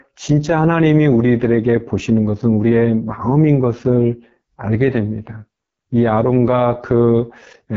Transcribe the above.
진짜 하나님이 우리들에게 보시는 것은 우리의 마음인 것을 알게 됩니다. 이 아론과 그